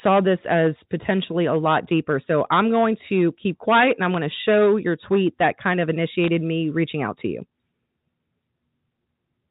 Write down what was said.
saw this as potentially a lot deeper. So I'm going to keep quiet, and I'm going to show your tweet that kind of initiated me reaching out to you.